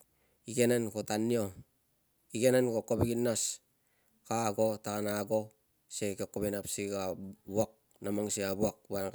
igenen ko tanio, igenen ko kovek i nas, ka ago ta kana ago sikei ka kovek i nam si ka wuak na mang sikei a wuak woiang